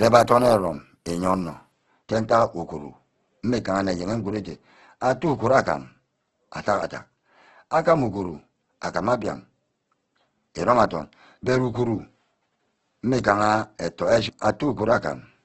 Írem adorn are-rome îye onor. ke ntack uguru mme gaha eneyen nguru níe atte uguru agam adack-adack. agam uguru agama abiak. írome adorn but uguru mme ígaha etho. ette uguru agam